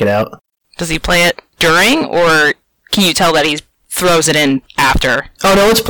it out. Does he play it during or can you tell that he throws it in after? Oh no, it's